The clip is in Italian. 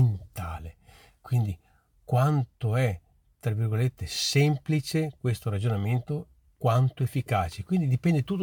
mentale. Quindi quanto è, tra virgolette, semplice questo ragionamento quanto efficaci. Quindi dipende tutto